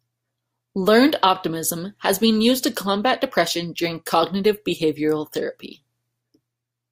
Learned optimism has been used to combat depression during cognitive behavioral therapy.